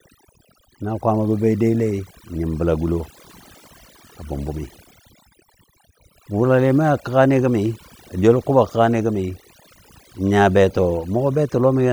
Na Kwaamagɔ be douile n nya bəla gulo a bʊm bʊmi. Bʊlalɨ mi a kəga ni gəmi a joulo kʊb a kəgani gəmi n nya betɔ mʊgɔ betɔ lɔmi